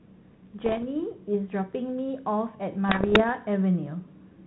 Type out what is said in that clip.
Jannie is dropping me off at Maria Avenue